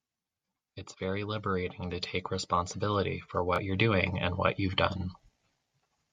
It's very liberating to take responsibility for what you're doing and what you've done.